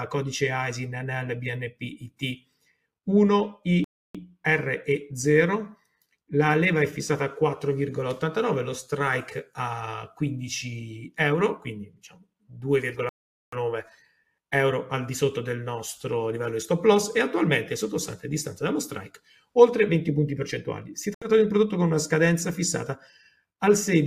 codice ISIN NL BNP IT 1IRE0 la leva è fissata a 4,89, lo strike a 15 euro, quindi diciamo 2,9 euro al di sotto del nostro livello di stop loss e attualmente è sottostante a distanza dallo strike oltre 20 punti percentuali. Si tratta di un prodotto con una scadenza fissata al